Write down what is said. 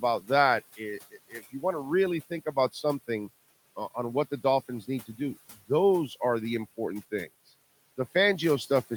about that, if you want to really think about something uh, on what the Dolphins need to do, those are the important things. The Fangio stuff is